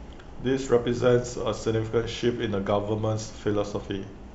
this represents A significant shift in the government's philosophy